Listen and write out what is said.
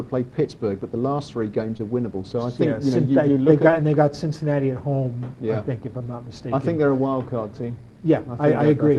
play Pittsburgh. But the last three games are winnable. So I think yeah, you know, you, they, you look got, and they got Cincinnati at home. Yeah. I think, if I'm not mistaken. I think they're a wild card team. Yeah, I, I, I agree.